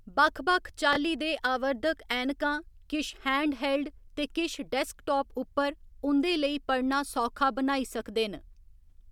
बक्ख बक्ख चाल्ली दे आवर्धक ऐनकां, किश हैंडहेल्ड ते किश डेस्कटॅाप उप्पर, उं'दे लेई पढ़ना सौखा बनाई सकदे न।